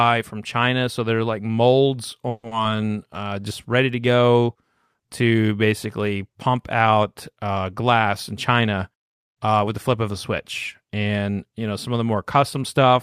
from China. So they're like molds on uh, just ready to go to basically pump out uh, glass in China uh, with the flip of a switch. And, you know, some of the more custom stuff